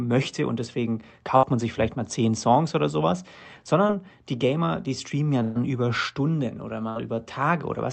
möchte und deswegen kauft man sich vielleicht mal 10 Songs oder sowas, sondern die Gamer, die streamen ja dann über Stunden oder mal über Tage oder was